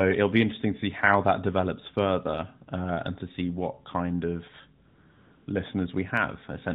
it'll be interesting to see how that develops further uh, and to see what kind of listeners we have